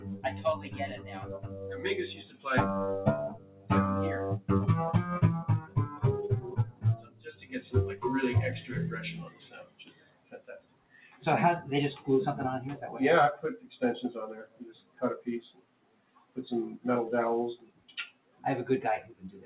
I totally get it now. Now Mingus used to play down here. So just to get some like really extra aggression on the sound, which is fantastic. So how's, they just glue something on here? Is that what? Yeah, I put extensions on there. You just cut a piece and put some metal dowels. I have a good guy who can do